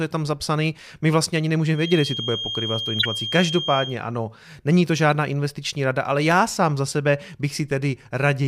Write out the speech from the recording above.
je tam zapsaný. My vlastně ani nemůžeme vědět, jestli to bude pokryvat to inflací. Každopádně ano, není to žádná investiční rada, ale já sám za sebe bych si tedy raději